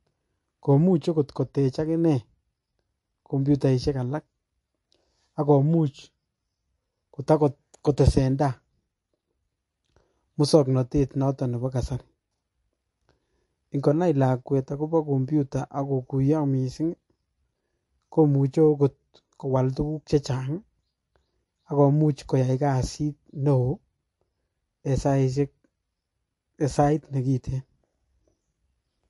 komuch akot kotech agine computaisiek alak akomuch kotakotesenda musoknotet notok nebo kasari. Ngonai lakwet computer akokuyo mising komuche okot kowal tuguk chechang' akomuch kotai kasit newo en sait negiten.